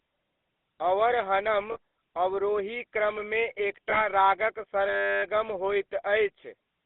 अवर्हनम अवरोही क्रममे एकटा रागक सरगम होइत अछि।